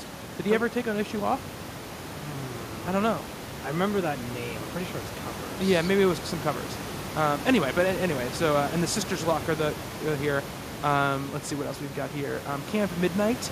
Did he ever take an issue off? Mm. I don't know. I remember that name. I'm pretty sure it's covers. Yeah, maybe it was some covers. Um, anyway, but anyway, so uh, and the sisters lock are the uh, here. Um, let's see what else we've got here. Um, Camp Midnight